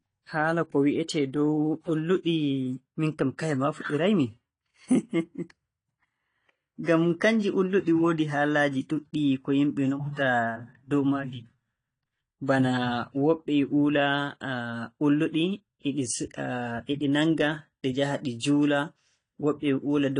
Haala ko wi'etee dow ulluɗi, miin kam kaye maa fuɗɗiray-mi. Ngam kannji ulluɗi woodi haalaaji ɗuuɗɗi ko yimɓe numata dow maaji. Bana woɓɓe e uula ulluɗi e ɗi sir- e ɗi nannga ɗi njaha ɗi njuula. Woɓɓe e uula